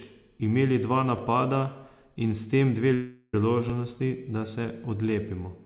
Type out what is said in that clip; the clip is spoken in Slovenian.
imeli dva napada in s tem dve priložnosti, da se odlepimo.